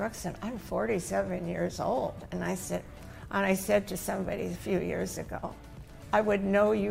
Brookson, I'm 47 years old. And I said, and I said to somebody a few years ago, I would know you